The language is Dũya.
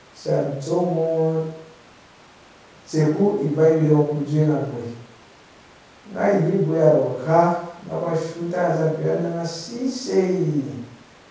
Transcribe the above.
sei a dzeu ngho tseku wangye ku dzewe ngha boi ngha yei boi ha re gha ngha boi ngha yei boi ha re gha ngha ba shuuta ngha za sisei